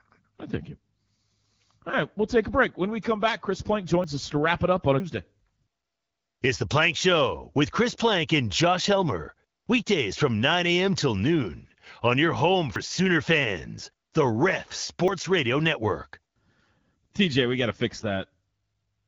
I thank you. All right, we'll take a break. When we come back, Chris Plank joins us to wrap it up on a Tuesday. It's the Plank Show with Chris Plank and Josh Helmer. Weekdays from 9 a.m. till noon on your home for Sooner fans, the Ref Sports Radio Network. TJ, we got to fix that.